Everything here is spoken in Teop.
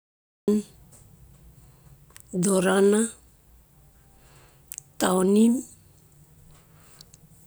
dorana, taonim,